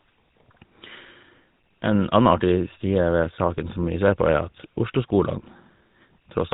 En anna artig side ved saken som vi ser på er at Oslo-skolene tross